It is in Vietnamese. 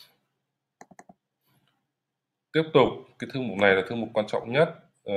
tiếp tục cái thư mục này là thư mục quan trọng nhất à,